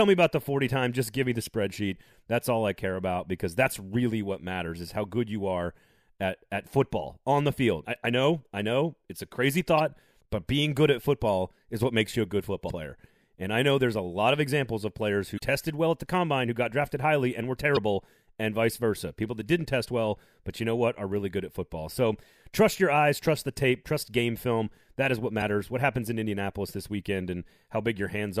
me about the 40 time. Just give me the spreadsheet. That's all I care about because that's really what matters is how good you are at, at football on the field. I, I know, I know it's a crazy thought, but being good at football is what makes you a good football player. And I know there's a lot of examples of players who tested well at the combine, who got drafted highly and were terrible, and vice versa. People that didn't test well, but you know what, are really good at football. So trust your eyes, trust the tape, trust game film. That is what matters. What happens in Indianapolis this weekend and how big your hands